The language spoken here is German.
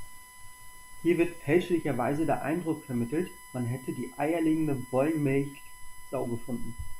Hier wird fälschlicherweise der Eindruck vermittelt, man hätte die eierlegende Wollmilchsau gefunden.